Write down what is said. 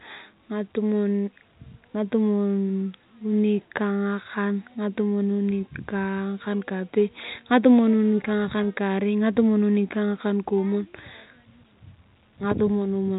ngatumununi kangomwon ngatumununi kangakaa ngatumununi kangankapei ngatumununi kangakan karei ngatumununi kangan kauni ngatumununi kangan komwom ngatumunmwon